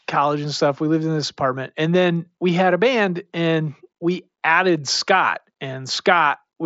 college and stuff we lived in this apartment and then we had a band and we added scott and scott we